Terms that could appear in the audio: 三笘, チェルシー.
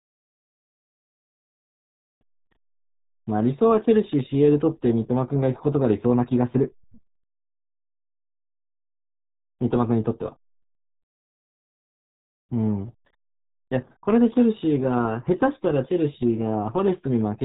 まあ理想はチェルシー CL 取って三笘くんが行くことが理想な気がする。三笘くんにとっては。うん。いや、これでチェルシーが、下手したらチェルシーがフォレストに負け